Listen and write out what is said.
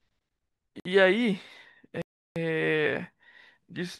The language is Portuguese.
E aí, é, dis-